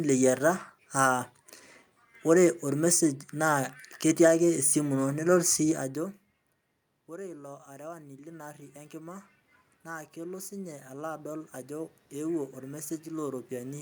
leyiata, ah ore ormesej naa ketii ake esimu ino. Nelotu si ajo, ore ilo arewani lina arri enkima, naa kelo sinye alo adol ajo eewuo ormesej loropiyiani